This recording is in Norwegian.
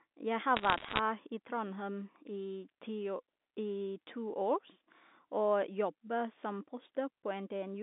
Jeg har vært her i Trondheim i tiå i to år, og jobber som postdoc på NTNU.